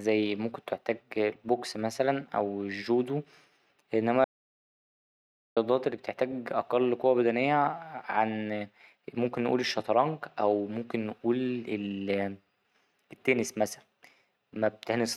زي ممكن تحتاج بوكس مثلا أو جودو إنما الرياضات اللي بتحتاج أقل قوة بدنية عن ممكن نقول الشطرنج أو ممكن نقول ال ـ التنس مثلا تنس